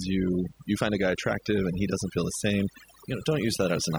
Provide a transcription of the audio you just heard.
you you find a guy attractive and he doesn't feel the same you know don't use that as an